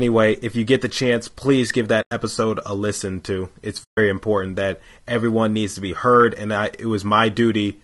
Anyway, if you get the chance, please give that episode a listen to. It's very important that everyone needs to be heard, and I, it was my duty